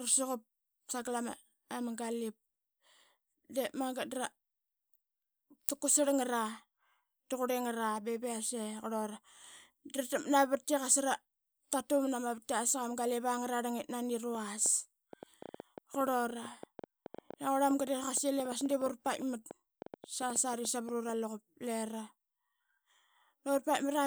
sagal ama galip de magat da rakusarl ngra da qurlingra bev iase, da qurlura da ratakmat nama vatki i qasa ratuvam na ma vatkia saqama galip angrarlang i nani ra vas. Qurlura da ma ngrl mamga qa sil ip as diip ura paitmat sasari savrura luqup lira. Ura paitmra